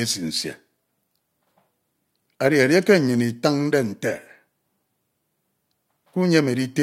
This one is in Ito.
edesi nsie. Edi edieke nnyin itinde nte, uyem editem